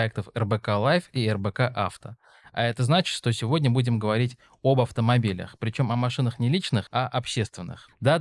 проектов РБК Лайф и РБК Авто. А это значит, что сегодня будем говорить об автомобилях, причем о машинах не личных, а общественных. Да-да,